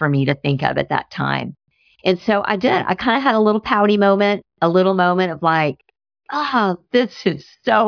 me to think of at that time. And so I did. I kind of had a little pouty moment, a little moment of like, oh, this is so